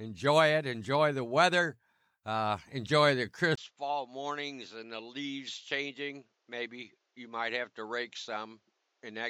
Enjoy it. Enjoy the weather. Uh, enjoy the crisp fall mornings and the leaves changing. Maybe you might have to rake some. In that